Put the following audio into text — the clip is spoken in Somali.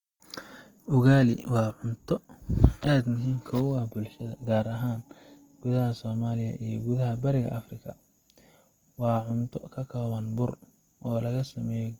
Ugali waa cunto aad muhiim ugu ah bulshada, gaar ahaan gudaha Soomaaliya iyo guud ahaan Bariga Afrika. Waa cunto ka kooban bur, oo laga sameeyo